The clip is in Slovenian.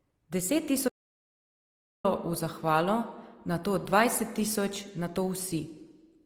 Deset tisoč v zahvalo, nato dvajset tisoč, nato vsi.